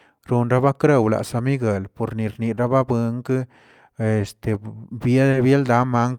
ronraba creo lasimiga por nirnira ba buenke este viere bieldama